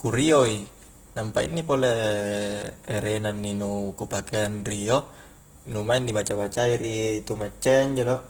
ku rio i nampa inni pole erena inni nu ku pakea anrio nu maing ni baca-bacai ri tu maccayya injo do